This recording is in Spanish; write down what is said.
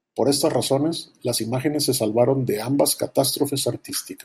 Por estas razones, las imágenes se salvaron de ambas catástrofes artísticas.